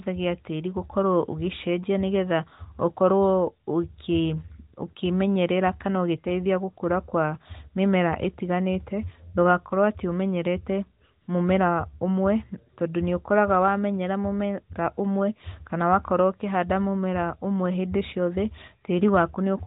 ũteithagia tĩĩri gũkorwo ũgĩcenjia nĩgetha ũkorwo ũkĩmenyerera kana ũgĩteithia gũkũra kwa mĩmera ĩtiganĩte, ndũgakorwo atĩ ũmenyerete mũmera ũmwe, tondũ nĩ ũkoraga wamenyera mũmera ũmwe, kana wakorwo ũkĩhanda mũmera ũmwe hĩndĩ ciothe, tĩri waku nĩ